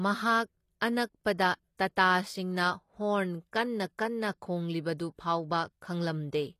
ꯃꯍꯥꯛ ꯑꯅꯛꯄꯗ ꯇꯇꯥꯁꯤꯡꯅ ꯍꯣꯔꯟ ꯀꯟꯅ ꯀꯟꯅ ꯈꯣꯡꯂꯤꯕꯗꯨ ꯐꯥꯎꯕ ꯈꯪꯂꯝꯗꯦ꯫